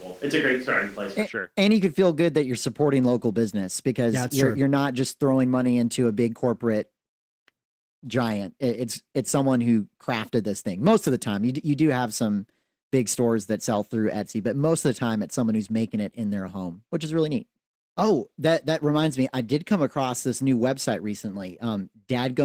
It's a great starting place for and, sure. And you could feel good that you're supporting local business because yeah, you're true. you're not just throwing money into a big corporate giant. It's it's someone who crafted this thing. Most of the time, you d- you do have some big stores that sell through Etsy, but most of the time, it's someone who's making it in their home, which is really neat. Oh, that that reminds me, I did come across this new website recently, um,